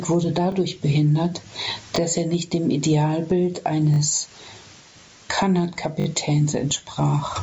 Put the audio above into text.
wurde dadurch behindert, dass er nicht dem Idealbild eines Cunard-Kapitäns entsprach.